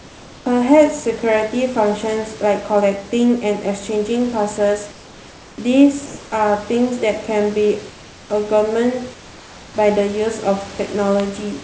perhaps security functions like collecting and exchanging passes these are things that can be augment by the use of technology